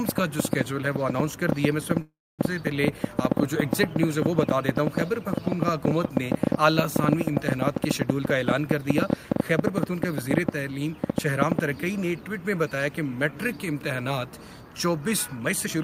का जो स्केजूल है वो अनाउंस कर दिया मैं सबसे पहले आपको जो एग्जैक्ट न्यूज़ है वो बता देता हूँ खैबर पख्तूनखा हुकूमत ने अला सानवी इम्तहान के शेड्यूल का ऐलान कर दिया खैबर पख्तून का वजीर तलीम शहराम तरक्की ने ट्वीट में बताया कि मेट्रिक के इम्तहान 24 मई से शुरू